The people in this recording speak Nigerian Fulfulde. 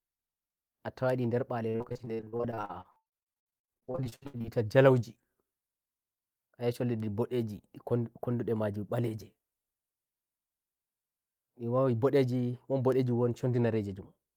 a tawai ndi nder mbale lokaci nden ndun ndon wada wodi sholli ndun wi'ata jalaujiayi ai sjolli mdin mbodeji kondu nde maje mbodejindi mbowai mbodeji won chondi nareji jun